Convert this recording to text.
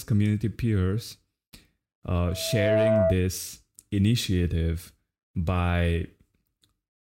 community peers uh, sharing this initiative by